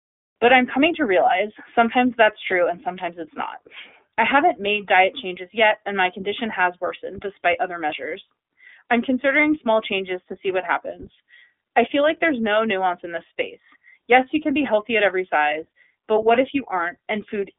But I'm coming to realize sometimes that's true and sometimes it's not. I haven't made diet changes yet, and my condition has worsened despite other measures. I'm considering small changes to see what happens. I feel like there's no nuance in this space. Yes, you can be healthy at every size, but what if you aren't and food